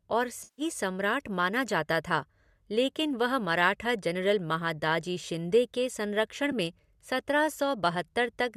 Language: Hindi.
और सही सम्राट माना जाता था, लेकिन वह मराठा जनरल महादाजी शिंदे के संरक्षण में सत्रह सौ बहत्तर तक